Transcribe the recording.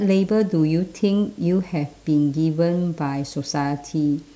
label do you think you have been given by society